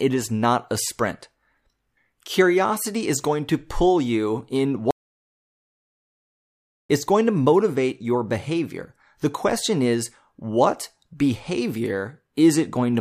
it is not a sprint. Curiosity is going to pull you in one It's going to motivate your behavior. The question is, what behavior is it going to